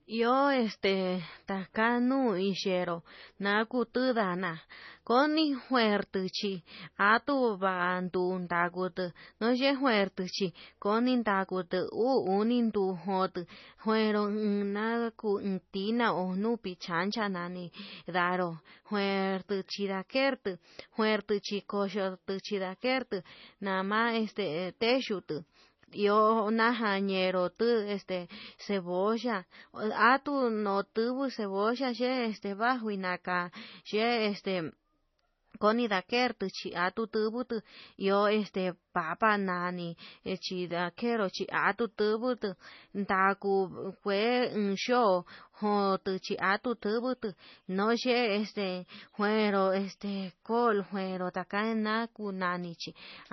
Iho ste taka nuu ixhenru nautku ndana, koni juertu chí atuu vandu kuan ndukutu nodi juertu ru chi koni ndakutu uu uni nduu, njotu njuenró una kuu kuina unu kuichacha nani ndanró nertuu chindakertu kuerto chi kochiu chindakertu, nama este che yutu iho ñajañenru tuu este cebolla atuu notubu cebolla, yee este huaju naka yee este koni ndakertu chi ha tutuvutu iho este papa nani, echindakenru chi atuu ndubutu ndaku kue uun yo'o kuetu chi atubutu no xhe este nguero este, njuero taka cool njuero taka na kunani chí